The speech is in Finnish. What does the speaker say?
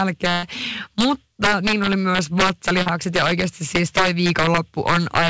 jälkeen, mutta mutta niin oli myös vatsalihakset ja oikeasti siis toi viikonloppu on